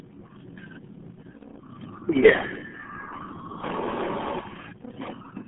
Iya.